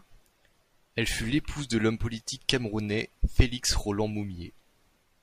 Elle fut l'épouse de l'homme politique camerounais Félix-Roland Moumié.